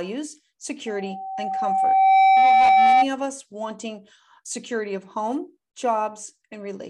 values, security, and comfort. It will have many of us wanting security of home, jobs, and